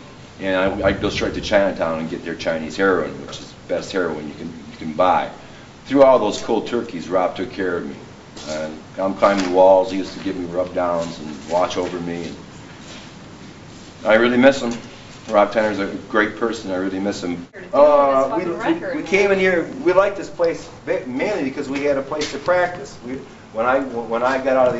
and I, would go straight to Chinatown and get their Chinese heroin, which is the best heroin you can you can buy. Through all those cold turkeys, Rob took care of me. And I'm climbing walls. He used to give me rub downs and watch over me. And I really miss him. Rob Tyner's a great person. I really miss him. Uh, we, we, came in here. We liked this place mainly because we had a place to practice. We, when I when I got out of